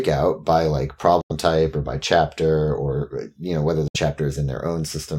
breakout by like problem type or by chapter or you know whether the chapter is in their own system